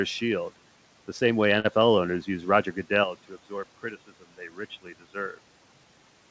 shield, the same way NFL owners use Roger Goodell to absorb criticism they richly deserve. Is